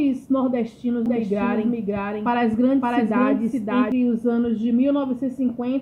nordestinos migrarem para as grandes cidades entre os anos de 1950